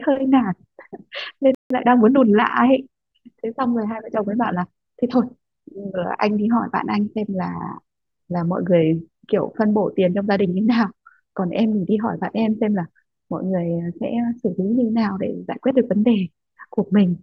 hơi nản nên lại đang muốn đùn lại thế xong rồi hai vợ chồng mới bảo là thế thôi ờ, anh đi hỏi bạn anh xem là là mọi người kiểu phân bổ tiền trong gia đình như nào còn em thì đi hỏi bạn em xem là mọi người sẽ xử lý như nào để giải quyết được vấn đề của mình